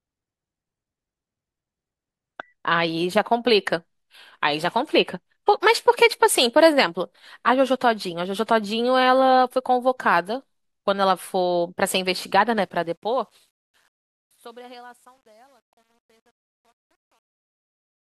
Aí já complica. Aí já complica. Po- Mas porque, tipo assim, por exemplo, a Jojo Todinho. A Jojo Todinho, ela foi convocada, quando ela for pra ser investigada, né, pra depor, sobre a relação dela com a empresa Esporte da Sorte. Só que a Esporte da Sorte